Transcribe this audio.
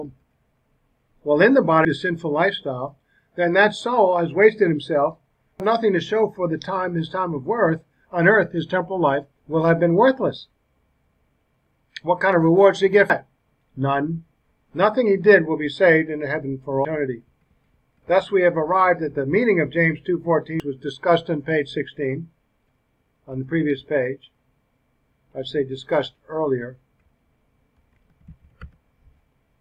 well, in the body to sinful lifestyle, then that soul has wasted himself have nothing to show for the time his time of worth on earth, his temporal life, will have been worthless. What kind of rewards do you get that? None. Nothing he did will be saved in heaven for all eternity. Thus we have arrived at the meaning of James 2.14, was discussed on page 16, on the previous page. I say discussed earlier.